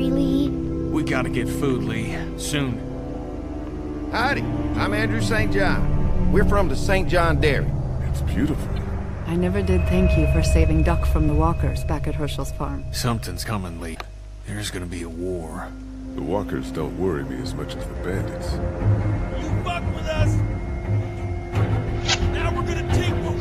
Lee. We gotta get food, Lee. Soon. Howdy. I'm Andrew St. John. We're from the St. John Dairy. It's beautiful. I never did thank you for saving Duck from the Walkers back at Hershel's farm. Something's coming, Lee. There's gonna be a war. The Walkers don't worry me as much as the bandits. You fuck with us,